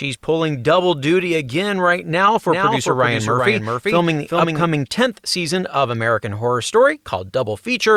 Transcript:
She's pulling double duty again right now for producer Ryan Murphy, filming the upcoming 10th season of American Horror Story called Double Feature,